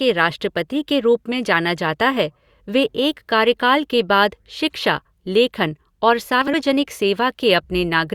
के राष्ट्रपति के रूप में जाना जाता है, वे एक कार्यकाल के बाद शिक्षा, लेखन और सार्वजनिक सेवा के अपने नागरिक